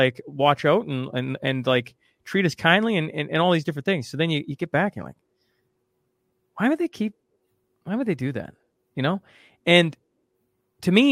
like watch out and and and like treat us kindly and, and, and all these different things. So then you, you get back and like, why would they keep why would they do that? You know? And to me,